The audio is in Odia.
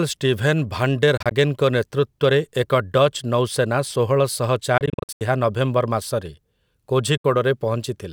ଷ୍ଟିଭେନ୍ ଭାନ୍ ଡେର୍ ହାଗେନ୍‌ଙ୍କ ନେତୃତ୍ୱରେ ଏକ ଡଚ୍ ନୌସେନା ଷୋହଳଶହ ଚାରି ମସିହା ନଭେମ୍ବର ମାସରେ କୋଝିକୋଡ଼ରେ ପହଞ୍ଚି ଥିଲା